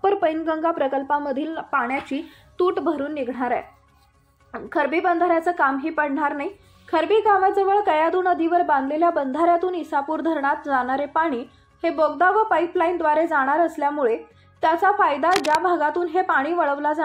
पैनगंगा प्रकल्पामधील पाण्याची तूट भरून निघणार आहे खरबी बंधाऱ्याचं कामही पडणार नाही खरबी गावाजवळ कयादू नदीवर बांधलेल्या बंधाऱ्यातून इसापूर धरणात जाणारे पाणी हे बोगदा व पाईपलाईनद्वारे जाणार असल्यामुळे त्याचा फायदा ज्या भागातून हे पाणी वळवला